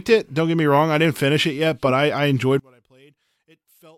it. Don't get me wrong. I didn't finish it yet, but I, I enjoyed what I played. It felt